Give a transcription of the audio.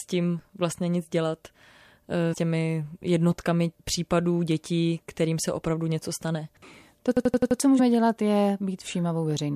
tím vlastně nic dělat, eh, těmi jednotkami případů dětí, kterým se opravdu něco stane. To, co můžeme dělat, je být všímavou